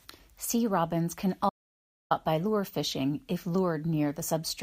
Sea robins can caught by lure fishing if lured near the substrate.